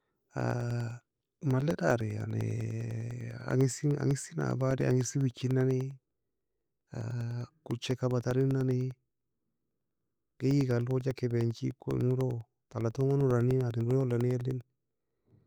naginan. Male dary yani, angisi angisini abade angisi wichinane. Kucheka batarinne, geyega aloja keben chiko engulo, tala tone ula near ademri ula neair eli.